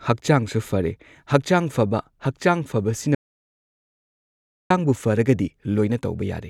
ꯍꯛꯆꯥꯡꯁꯨ ꯐꯔꯦ ꯍꯛꯆꯥꯡ ꯐꯕ ꯍꯛꯆꯥꯡ ꯐꯕꯁꯤꯅꯕꯨ ꯍꯛꯆꯥꯡꯕꯨ ꯐꯔꯒꯗꯤ ꯂꯣꯏꯅ ꯇꯧꯕ ꯌꯥꯔꯦ꯫